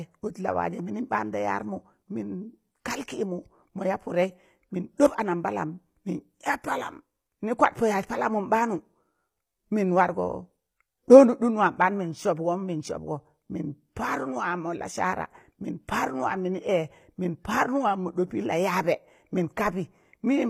ot la waaze mịnịm ɓaan da yar mụ mịn kal kịịmụ, mọ ya pụdeị min ɗọp anam palam, mịn ya palam mịnị kwa pọ yaz palamụm baanụ mịn wargọ ɗọnụdụm wan ɓaan mịn sọpgọ, min sọpgọ mịn padụn wa mọ la saara min padụn wam minị, ee mịn padụn wam mọ ɗọpị la yaabe mịn kabị mịyem